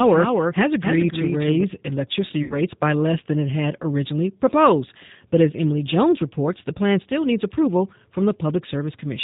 Power has agreed to raise electricity rates by less than it had originally proposed. But as Emily Jones reports, the plan still needs approval from the Public Service Commission.